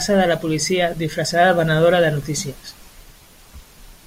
caça de la policia disfressada de venedora de notícies.